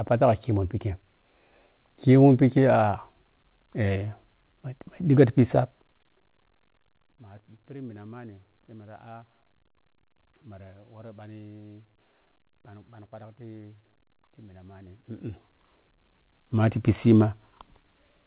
puza ka kamun phike kimun pika a ma dika ti kusaap phiɗi minna manni mera a mara wori phani phan phan bharaj ti ti mi manni uhm ma ti pi siima